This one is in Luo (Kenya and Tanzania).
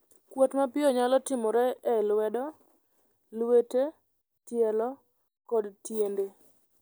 Kuot mapiyo nyalo timore e lwedo, lwete, tielo, kod tiende.